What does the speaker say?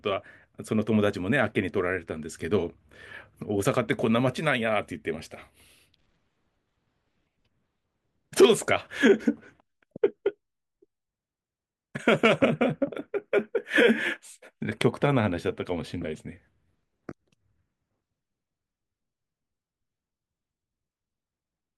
とはその友達もね、あっけに取られたんですけど、大阪ってこんな街なんやって言ってました。そうですか。極端な話だったかもしれないですね。